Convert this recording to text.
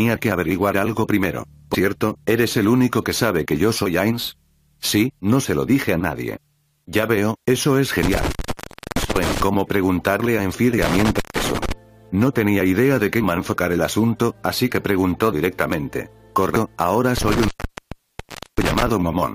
que averiguar algo primero. cierto, ¿eres el único que sabe que yo soy Ains? Sí, no se lo dije a nadie. Ya veo, eso es genial. cómo preguntarle a Enfidia No tenía idea de qué manera enfocar el asunto, así que preguntó directamente. Correcto, ahora llamado Momón.